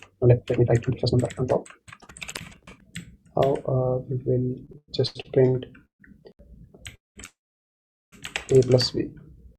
let, let me write the first number on top how uh, we will just print a plus b